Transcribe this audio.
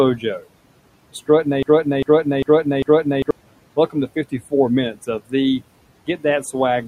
Joe, Strut Nation, Welcome to 54 minutes of the Get That Swag